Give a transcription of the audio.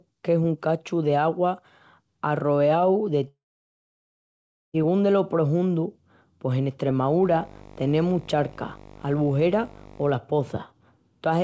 que es un cachu d'augua arroeau de Sigún delo prohundu pos en estremeñu tenemus charcas, albuheras o las pozas. Toas